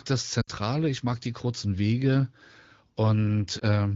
das Zentrale, ich mag die kurzen Wege und äh,